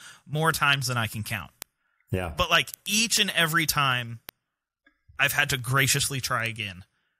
more times than I can count. Yeah. But like each and every time I've had to graciously try again